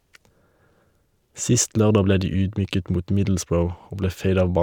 Sist lørdag ble de ydmyket mot Middlesbrough , og ble feid av